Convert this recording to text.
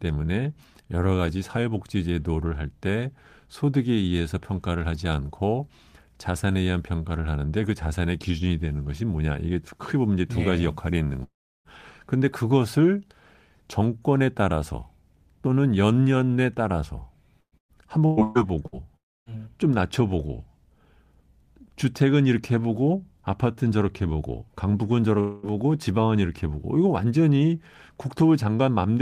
때문에 여러 가지 사회복지제도를 할 때 소득에 의해서 평가를 하지 않고 자산에 의한 평가를 하는데 그 자산의 기준이 되는 것이 뭐냐 이게 크게 보면 이제 두 가지 예. 역할이 있는 근데 그것을 정권에 따라서 또는 연년에 따라서 한번 올려보고 음. 좀 낮춰보고 주택은 이렇게 해보고 아파트는 저렇게 보고 강북은 저렇게 보고 지방은 이렇게 보고 이거 완전히 국토부 장관